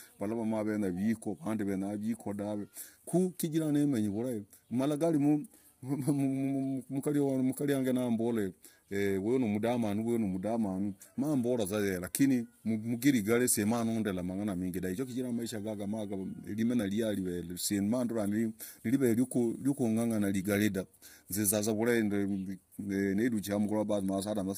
Valah. maah wenyah vikhoo valah wenyah vikhoo dahv ku chigirah mamenyi vulai malah gali mmmmmh mkarii uoo mkarii wang nambol ee huyu nimdamanuu mambolah vuzaa yeee lakini mgirigarii semah nondele maganah mnyingi dah chigirah maisha gaa silah liveyakung'ang'ana harigarii dah zizavuzaah vurahi ni nduka hamgorovaa mah salah